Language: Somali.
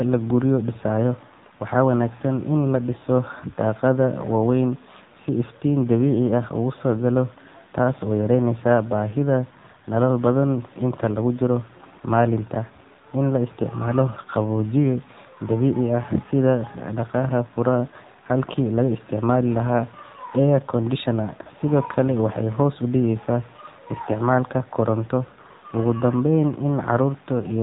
la guryo dhisayo, waxaa wanaagsan in la dhiso daaqado waaweyn si iftiin dabiici ah uga soo galo, taas oo yareyneysa baahida nalal badan inta lagu jiro maalinta. In la isticmaalo qaboojiye dabiici ah sida daaqadaha furma halkii laga isticmaali lahaa air conditioner sidoo kale waxay hoos u dhigeysaa isticmaalka koronto. Ugu dambeyn, in carruurta iyo